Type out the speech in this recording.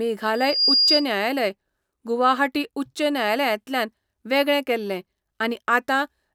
मेघालय उच्च न्यायालय गुवाहाटी उच्च न्यायालयांतल्यान वेगळें केल्लें आनी आतां